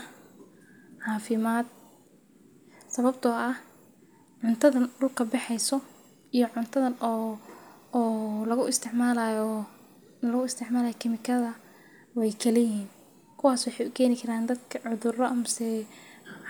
caafimaad sababtoo ah cuntadan dulka bixiso iyo cuntadan oo oo lagu isticmaalayo lagu isticmaalaya kimiikada way kala yeeyi hin. Kuwaas oo aya uu keni gelaan dadka cudurro amisi